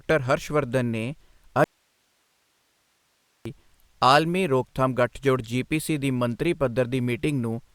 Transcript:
ਹਰਸ਼ ਵਰਧਨ ਨੇ ਲਈ ਆਲਮੀ ਰੋਕਥਾਮ ਗੱਠਜੋੜ ਜੀਪੀਸੀ ਦੀ ਮੰਤਰੀ ਪੱਧਰ ਦੀ ਮੀਟਿੰਗ ਨੂੰ